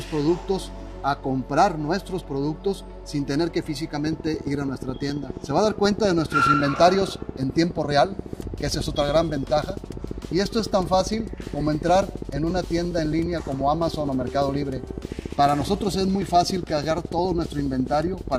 productos, a comprar nuestros productos sin tener que físicamente ir a nuestra tienda. Se va a dar cuenta de nuestros inventarios en tiempo real, que esa es otra gran ventaja. Y esto es tan fácil como entrar en una tienda en línea como Amazon o Mercado Libre. Para nosotros es muy fácil cargar todo nuestro inventario para